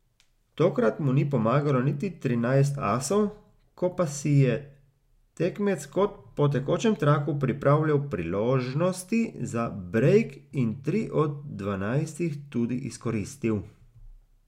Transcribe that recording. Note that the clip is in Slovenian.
Tokrat mu ni pomagalo niti trinajst asov, ko pa si je tekmec kot po tekočem traku pripravljal priložnosti za brejk in tri od dvanajstih tudi izkoristil.